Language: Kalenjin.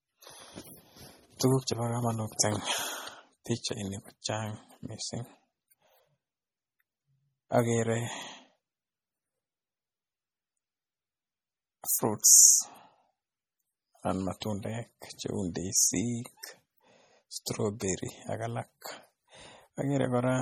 Tuguk chebo kamanut eng pikchainik chang' missing agere fruits anan matundek cheu ndisik strawberry ak alak. Agerei kora